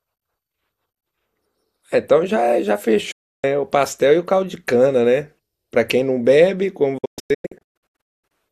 É, Então já, já fechou, né? O pastel e o caldo de cana, né? Pra quem não bebe, como você.